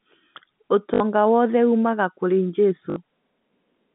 Ũtonga wothe ũmaga kũrĩ jesũ